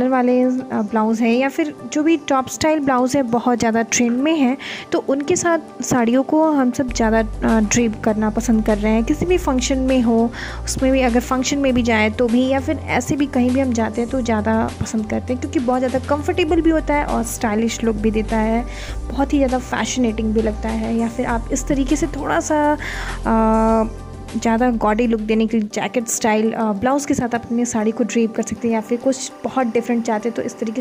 वाले ब्लाउज़ हैं या फिर जो भी टॉप स्टाइल ब्लाउज़ है बहुत ज़्यादा ट्रेंड में हैं तो उनके साथ साड़ियों को हम सब ज़्यादा ड्रेप करना पसंद कर रहे हैं किसी भी फंक्शन में हो उसमें भी अगर फंक्शन में भी जाए तो भी या फिर ऐसे भी कहीं भी हम जाते हैं तो ज़्यादा पसंद करते हैं क्योंकि बहुत ज़्यादा कम्फर्टेबल भी होता है और स्टाइलिश लुक भी देता है बहुत ही ज़्यादा फैशनेटिंग भी लगता है या फिर आप इस तरीके से थोड़ा सा आ, ज़्यादा गॉडी लुक देने के लिए जैकेट स्टाइल ब्लाउज़ के साथ आप अपनी साड़ी को ड्रेप कर सकते हैं या फिर कुछ बहुत डिफरेंट चाहते हैं तो इस तरीके